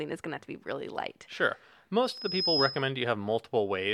it's going to have to be really light. Sure most of the people recommend you have multiple ways